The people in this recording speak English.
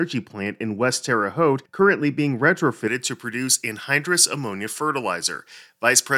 Energy plant in West Terre Haute, currently being retrofitted to produce anhydrous ammonia fertilizer. Vice